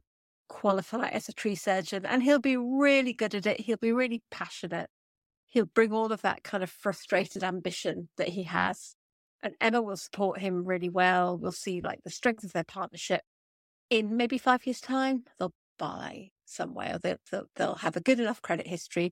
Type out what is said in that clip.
qualify as a tree surgeon and he'll be really good at it. He'll be really passionate. He'll bring all of that kind of frustrated ambition that he has and Emma will support him really well. We'll see like the strength of their partnership. In maybe five years' time, they'll buy somewhere. They'll, they'll, they'll have a good enough credit history